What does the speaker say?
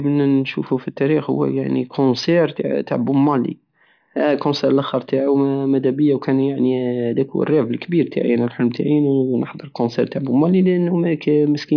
نشوفو في التاريخ هو يعني الكونسار تع بوب مارلي الكونسار اللخر تاعو انا مدابية وكان يعني- هداك هو الراق لكبير تاعي انا الحلم تاعي انو نحضر الكونسار تع بوب مارلي لانو ما- مسكين